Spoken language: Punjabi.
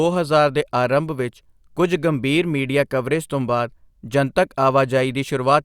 ਹਜ਼ਾਰ ਦੇ ਅਰੰਭ ਵਿੱਚ ਕੁੱਝ ਗੰਭੀਰ ਮੀਡੀਆ ਕਵਰੇਜ ਤੋਂ ਬਾਅਦ ਜਨਤਕ ਆਵਾਜਾਈ ਦੀ ਸ਼ੁਰੂਆਤ